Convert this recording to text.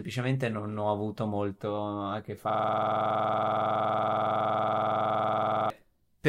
semplicemente non ho avuto molto a che fare